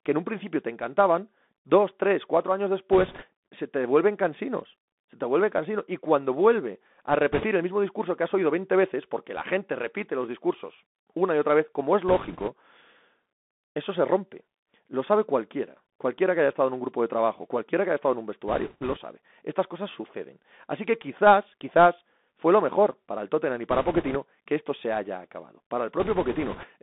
que en un principio te encantaban, dos, tres, cuatro años después, se te vuelven cansinos se te vuelve cansino. Y cuando vuelve a repetir el mismo discurso que has oído 20 veces, porque la gente repite los discursos una y otra vez, como es lógico, eso se rompe. Lo sabe cualquiera. Cualquiera que haya estado en un grupo de trabajo, cualquiera que haya estado en un vestuario, lo sabe. Estas cosas suceden. Así que quizás, quizás fue lo mejor para el Tottenham y para Poquetino que esto se haya acabado. Para el propio Poquetino